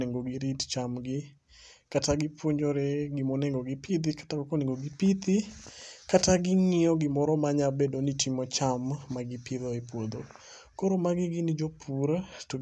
onego girit chambgi kata gipuonjore gimonego gipidhi kaka onego gipithi kata ging'iyo gimoro ma nya bedo ni timo cham ma gipidho e puodho .Koro magi gin jopur to